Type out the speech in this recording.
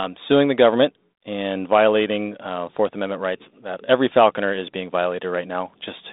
suing the government and violating uh, Fourth Amendment rights that every falconer is being violated right now just to